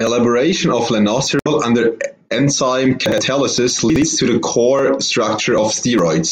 Elaboration of lanosterol under enzyme catalysis leads to the core structure of steroids.